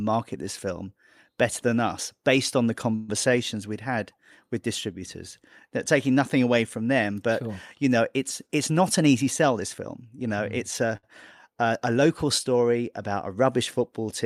market this film better than us based on the conversations we'd had with distributors that taking nothing away from them but sure. you know it's it's not an easy sell this film you know mm. it's a uh, a local story about a rubbish football